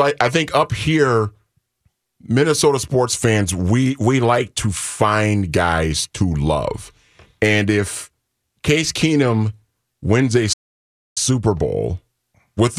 I think up here, Minnesota sports fans, we we like to find guys to love, and if Case Keenum wins a Super Bowl with